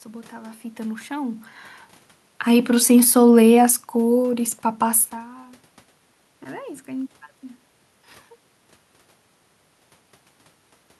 botava a fita no chão. Aí pro sensor ler as cores pra passar. Era isso que a gente fazia.